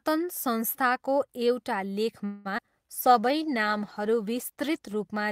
संस्थाको एउटा लेखमा सबै नामहरू विस्तृत रूपमा